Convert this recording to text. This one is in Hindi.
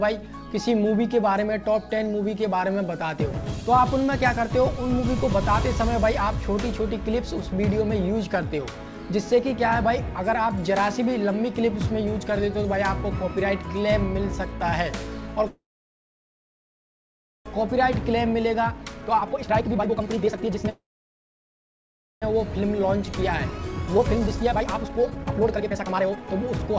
भाई किसी मूवी के बारे में टॉप टेन मूवी के बारे में बताते हो तो आप उनमें क्या करते हो उन मूवी को बताते समय भाई आप छोटी छोटी क्लिप्स उस वीडियो में यूज करते हो जिससे कि क्या है भाई अगर आप जरा सी भी लंबी क्लिप उसमें यूज कर देते हो तो भाई आपको कॉपीराइट क्लेम मिल सकता है और कॉपीराइट क्लेम मिलेगा तो आपको स्ट्राइक भी भाई वो कंपनी दे सकती है जिसने वो फिल्म लॉन्च किया है वो फिल्म जिसकी है भाई आप उसको अपलोड करके पैसा कमा रहे हो तो उसको